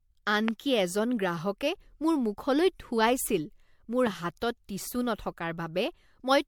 আনকি এজন গ্ৰাহকে মোৰ মুখলৈ থুৱাইছিল। মোৰ হাতত টিছু নথকাৰ বাবে মই